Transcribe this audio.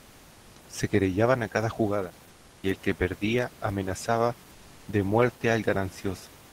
se querellaban a cada jugada, y el que perdía amenazaba de muerte al ganancioso.